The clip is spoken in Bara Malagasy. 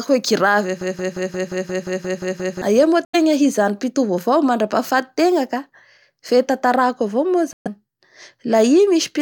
ho giravy aia moa tenga hijano mpitovo avao mandrapahafatotenga ka fe tantaraiko avao moa zany a i misy